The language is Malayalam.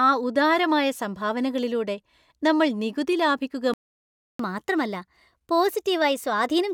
ആ ഉദാരമായ സംഭാവനകളിലൂടെ നമ്മൾ നികുതി ലാഭിക്കുക മാത്രമല്ല പോസിറ്റീവായി സ്വാധീനം